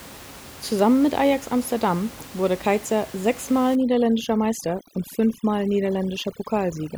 Zusammen mit Ajax Amsterdam wurde Keizer sechsmal niederländischer Meister und fünfmal niederländischer Pokalsieger.